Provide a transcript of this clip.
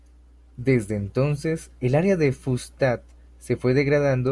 Desde entonces el área de Fustat se fue degradando